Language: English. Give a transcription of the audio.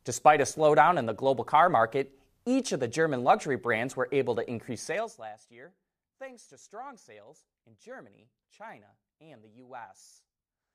Despite a slowdown in the global car market, each of the German luxury brands were able to increase sales last year, thanks to strong sales in Germany, China, and the US.